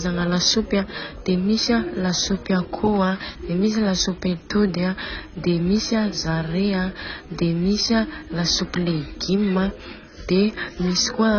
lasopy an de misy a lasopy akoho an de misy lasopy atody a, de misy an zare an, de misy an lasopy légume a de misy kôa